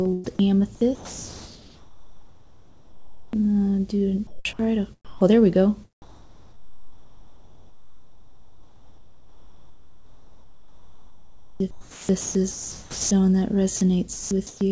old amethyst. Uh, do try to. Oh, there we go. if this is the stone that resonates with